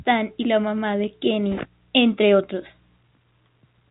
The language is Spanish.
Stan y la mamá de Kenny, entre otros.